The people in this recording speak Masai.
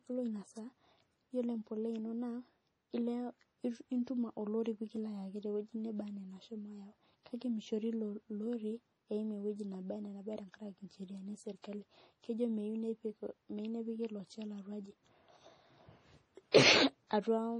ore ina saa iyioo empoleya ino itum olori pee kilo ayaki tee weji naba anaa anabaa anaa anashomo ayau kake mishori ilo ori eim eweji nebo tenkaraki incheriani ee serikali. Kejo meyou nepiki ilo chela atuaaji atua